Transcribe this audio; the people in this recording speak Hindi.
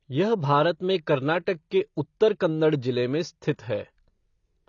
यह भारत में कर्नाटक के उत्तर कन्नड़ जिले में स्थित है।